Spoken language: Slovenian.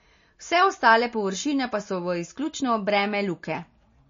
Vse ostale površine pa so v izključno breme Luke.